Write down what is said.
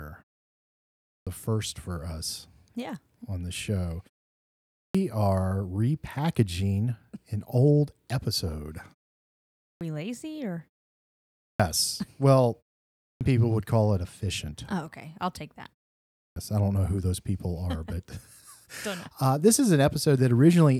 This a first for us. Yeah. On the show, we are repackaging an old episode. we lazy or? Yes. Well, some people would call it efficient. Oh, okay. I'll take that. Yes. I don't know who those people are, but. Don't know. Uh, this is an episode that originally